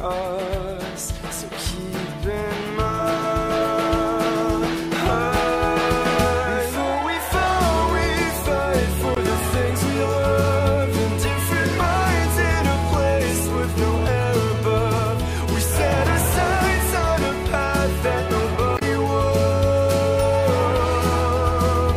us, so keep in mind.